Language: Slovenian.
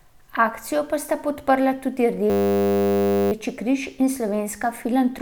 Akcijo pa sta podprla tudi Rdeči križ in Slovenska